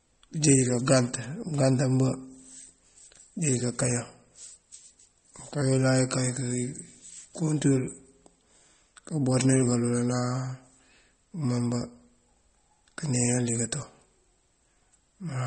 Këjeej kagant mëngant ambá kënjeej kakayan. Mënkayan yul áa ikaye këkunţ yul këbooţa yul kaloolan áa mënkëma mëmbá këneejan yul dí kato waw.